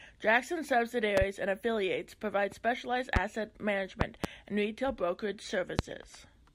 Jackson subsidiaries and affiliates provide specialized asset management and retail brokerage services.